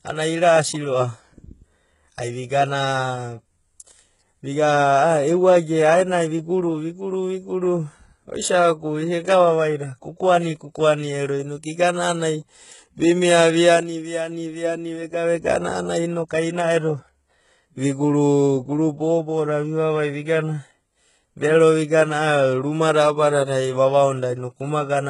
A’anano ai ira asi roa’va ai vigana, vigana a’a e’u age e aenai viguru, viguru, oisa’aku ega vavai da kuku ani kuku ani ero vevasina noku vigana a’anana ai viuia, viani, viani, viani, vegana a’anana ai inoku ai ina eda igura. guru bo’o bo’o da vivarai vigana viero vigana a’a ruma da abadai uavaono da inoku uma gana